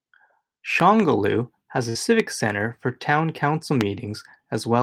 Shongaloo has a civic center for town council meetings as well